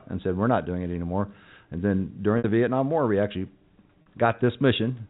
and said, we're not doing it anymore. And then during the Vietnam War, we actually got this mission